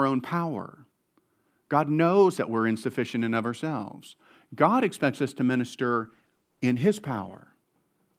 own power. God knows that we're insufficient in of ourselves. God expects us to minister in his power,